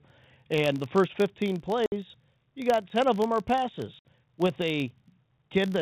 and the first 15 plays, you got 10 of them are passes with a kid